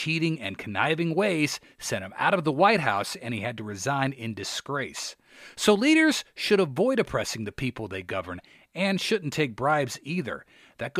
cheating and conniving ways sent him out of the White House and he had to resign in disgrace. So leaders should avoid oppressing the people they govern and shouldn't take bribes either. That